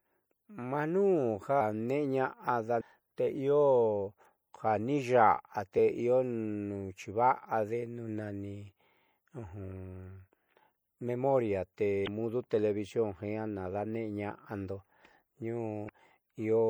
maa nuunja daaneeña'a te io ja niiya'a te io nuun tiiva'ade nuun nani memoria te mudu televisión jiaa daaneeña'ando tniuu io